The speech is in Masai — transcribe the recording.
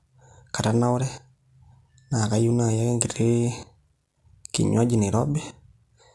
katanaure naa kayieu ake naai enkiti kinywaji nairobi